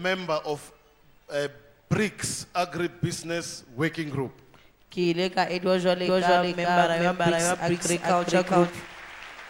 member of a BRICS Agribusiness Working Group. ke ile ka ediwa jwale ka membera ya BRICS Agriculture Group